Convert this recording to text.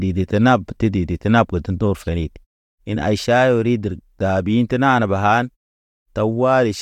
ndi de te nap, di de te nap kod ndɔr ferid, in ay ʃaho rid. Dabi tenan bahan, tawali